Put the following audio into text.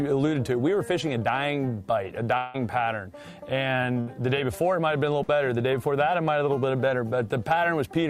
you alluded to, it, we were fishing a dying bite, a dying pattern, and the day before it might have been a little better. The day before that, it might have been a little bit better, but the pattern was petering